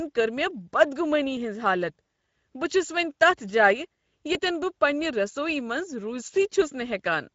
کٔر مے٘ بدگُمٲنی ہٕنٛز حالتھ۔ بہٕ چھس وونہِ تتھ جایہ ییٚتٮ۪ن بہٕ پنٛنہ رسویہ منٛز روٗزِٖتھٕے چھس نہٕ ہٮ۪کان۔